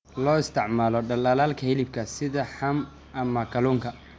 Loo isticmaalo dhaldhalaalka hilibka sida ham ama kalluunka.